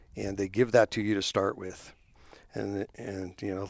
and they give that to you to start with. And, and you know